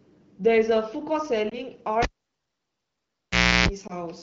there is a food court selling Air Amey's house